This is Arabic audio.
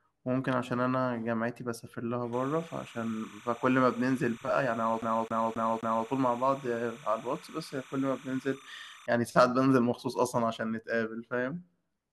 وممكن عشان أنا جامعتي بسافر لها بره فعشان فكل ما بننزل بقى يعني على طول مع بعض على الواتس بس كل ما بننزل يعني ساعات بنزل مخصوص أصلا عشان نتقابل فاهم؟